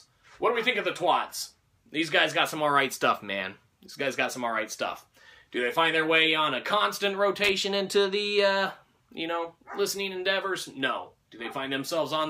What do we think of the twats? These guys got some alright stuff, man. These guys got some alright stuff. Do they find their way on a constant rotation into the, uh, you know, listening endeavors? No. Do they find themselves on